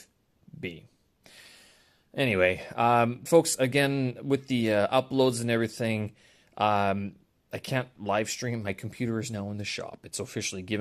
be? Anyway, um, folks, again, with the uh, uploads and everything, um, I can't live stream. My computer is now in the shop. It's officially given